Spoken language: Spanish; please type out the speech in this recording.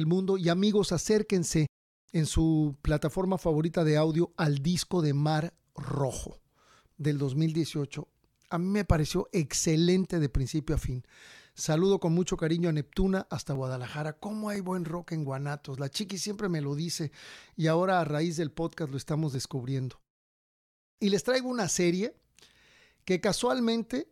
mundo y amigos, acérquense en su plataforma favorita de audio al disco de Mar Rojo del 2018. A mí me pareció excelente de principio a fin. Saludo con mucho cariño a Neptuna hasta Guadalajara. ¿Cómo hay buen rock en Guanatos? La chiqui siempre me lo dice y ahora a raíz del podcast lo estamos descubriendo. Y les traigo una serie que casualmente